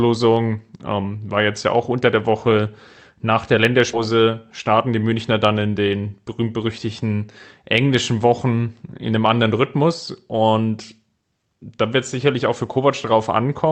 League-Auslosung ähm, war jetzt ja auch unter der Woche. Nach der Länderspielpause starten die Münchner dann in den berühmt-berüchtigten englischen Wochen in einem anderen Rhythmus. Und da wird es sicherlich auch für Kovac darauf ankommen.